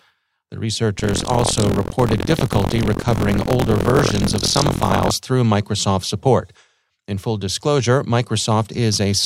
The researchers also reported difficulty recovering older versions of some files through Microsoft support. In full disclosure, Microsoft is a